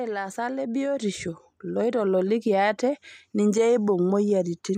lasak lebiotisho loitololiki ate ninche eibung' moyiaritin